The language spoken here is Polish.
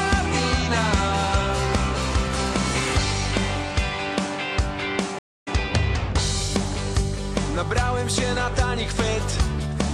Rzuciłem się na tani chwyt